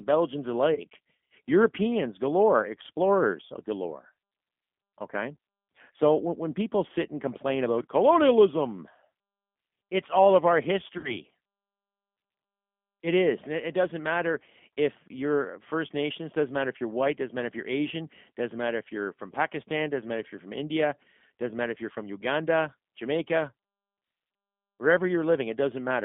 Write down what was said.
Belgians alike, Europeans galore, explorers galore. Okay. So when, when people sit and complain about colonialism, it's all of our history. It is. And it doesn't matter if you're First Nations, doesn't matter if you're white, doesn't matter if you're Asian, doesn't matter if you're from Pakistan, doesn't matter if you're from India, doesn't matter if you're from Uganda, Jamaica, wherever you're living, it doesn't matter.